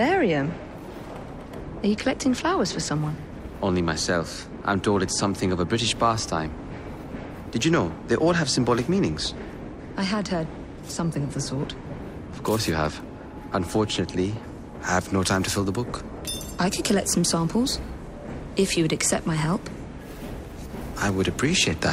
herbarium? Are you collecting flowers for someone? Only myself. I'm told it's something of a British pastime. Did you know, they all have symbolic meanings? I had heard something of the sort. Of course you have. Unfortunately, I have no time to fill the book. I could collect some samples, if you would accept my help. I would appreciate